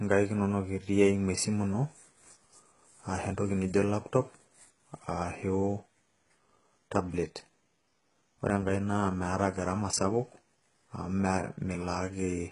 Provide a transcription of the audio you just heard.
nkaik inonok etii eimu esimu ino, ashu entoki nijo laptop ,ashu entoki naijo tablet. Ore enkae naa meeta gharama sapuk, amu milaaki